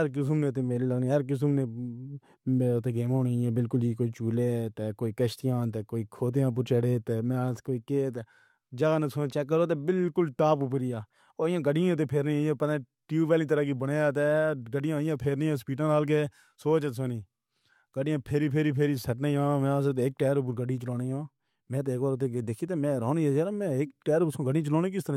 قسم نے تو میری ہیر قسم نے گیم ہونی اے۔ بالکل وی کوئی جھولے تو کوئی کشتیاں تو کوئی کھوڈے نیں۔ پُچھیے تو میں کوئی دے جان سُن۔ چیک کرو تو بالکل ٹاپ پر ہی ہو یا گھٹی ہوندی پھر نئیں پڑدا۔ ٹیوبویل دی طرح بنایا اے تو گھڑیاں ہوئیاں پھر نئیں سویٹینڈ دے سوچ سونی گھٹیا پھری پھری پھری ستایا میں اک ٹائر گاڑی چلانی ہو۔ میں تو اک ہور دیکھی تو میں رونے سے نہ میں اک ٹائر گھٹی چلانے دی کوشش